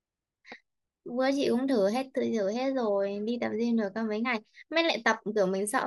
Bữa chị cũng thử hết thử thử hết rồi, đi tập gym được có mấy ngày. Mới lại tập kiểu mình sợ